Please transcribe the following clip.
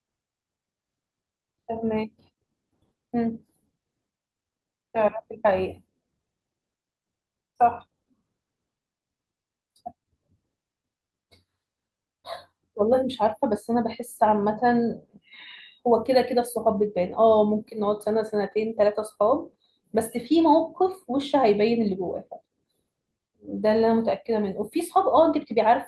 فاهماكي امم تعرفي الحقيقه صح والله مش عارفة بس أنا بحس عامة هو كده كده الصحاب بتبان اه ممكن نقعد سنة سنتين ثلاثة صحاب بس في موقف وش هيبين اللي جواك ده اللي أنا متأكدة منه وفي صحاب اه أنت بتبقي عارفة